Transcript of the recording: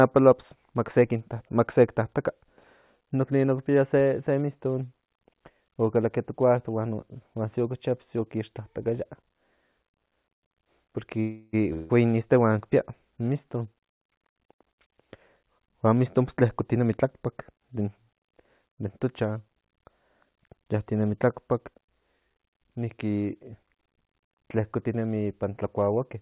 napaloa se tataka maka in noknin ok piaya se miston okalakia to kuarto huan se yo cochia se ocochia ps se ok kix tatakaya porque huehuei ni istehuan pia in miston huan miston tlekotinemi tlakpak den tochan yatinemi tlakpak niki tlekotinemi ipan tlakuahuake